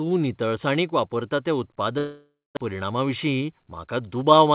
तूं नितळसाणीक वापरता त्या उत्पादनांच्या परिणामाविशीं म्हाका दुबाव